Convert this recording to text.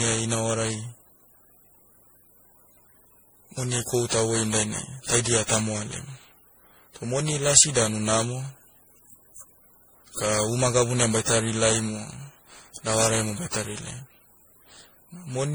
ina horai, moniai kohu tahoim dainai taidia tamoalem. Toh moni lasi danu namo, ka uma gabuna baita rilaim o, davarai ma baita rilaim.